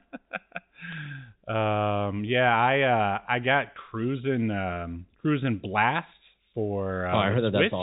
um, yeah, I uh, I got cruising um, Cruis'n Blast for. Uh, oh, I heard that that's